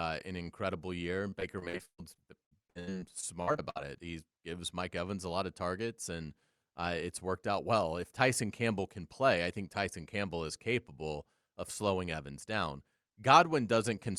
uh, an incredible year. Baker Mayfield's been smart about it. He gives Mike Evans a lot of targets, and uh, it's worked out well. If Tyson Campbell can play, I think Tyson Campbell is capable of slowing Evans down. Godwin doesn't